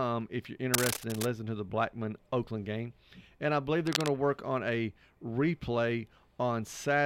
if you're interested in listening to the Blackman Oakland game. And I believe they're going to work on a replay on Saturday